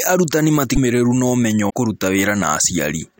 arutani matikoragwo ũmĩrĩru na ũmenyo kũruta wĩra na aciari.